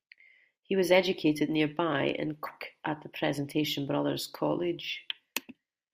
He was educated nearby in Cork at the Presentation Brothers College.